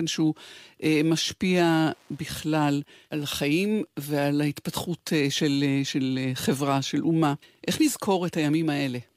שהוא משפיע בכלל על החיים ועל ההתפתחות של, של חברה, של אומה. איך נזכור את הימים האלה?